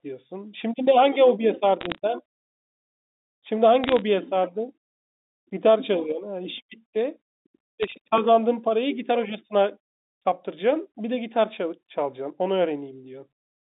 atlıyorsun. Şimdi ne hangi hobiye sardın sen? Şimdi hangi hobiye sardın? Gitar çalıyorsun. Ha, iş bitti. Beşi Kazandığın parayı gitar hocasına kaptıracaksın. Bir de gitar çal çalacaksın. Onu öğreneyim diyor.